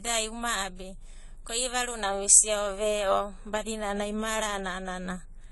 Ko i'ivaruna a'ana visia o ve'o badinana ai marana a'ana